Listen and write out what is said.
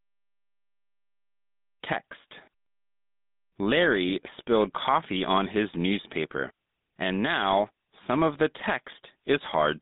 Text Larry spilled coffee on his newspaper, and now some of the text is hard